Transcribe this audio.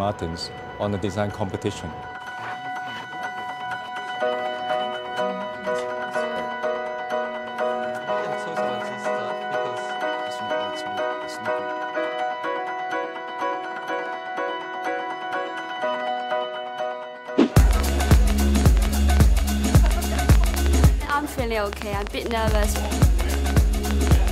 Martin's on a design competition. I'm feeling okay, I'm a bit nervous.